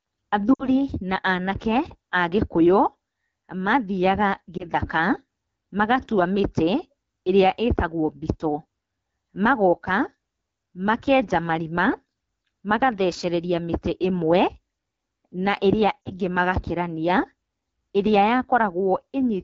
Athuri na anake a Gĩkũyũ mathiaga gĩthaka magatua mĩtĩ ĩrĩa ĩtagwo mbito, magoka makenja marima, magathecereria mĩtĩ ĩmwe, na ĩrĩa ĩngĩ magakĩrania ĩrĩa yakoragwo